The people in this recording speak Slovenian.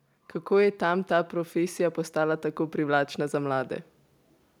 Kako je tam ta profesija postala tako privlačna za mlade?